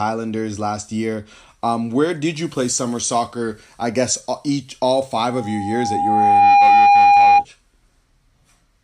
Highlanders last year. Um, where did you play summer soccer? I guess each all five of your years that you were in that you were playing college.